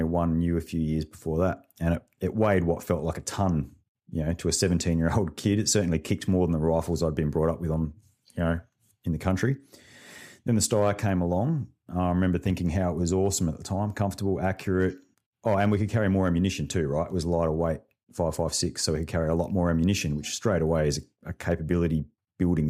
you a few years before that. And it, it weighed what felt like a ton, you know, to a 17 year old kid. It certainly kicked more than the rifles I'd been brought up with on, you know, in the country. Then the Steyr came along I remember thinking how it was awesome at the time, comfortable, accurate. Oh, and we could carry more ammunition too, right? It was lighter weight, 5.56, so we could carry a lot more ammunition, which straight away is a, a capability building